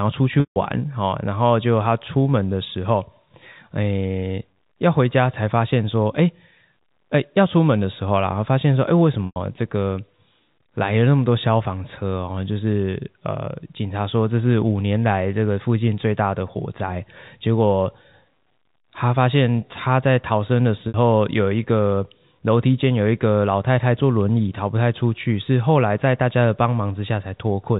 要出去玩，哈，然后就他出门的时候，哎，要回家才发现说，哎，哎，要出门的时候啦，然后发现说，哎，为什么这个来了那么多消防车哦，就是呃，警察说这是五年来这个附近最大的火灾。结果他发现他在逃生的时候有一个。楼梯间有一个老太太坐轮椅，逃不太出去，是后来在大家的帮忙之下才脱困。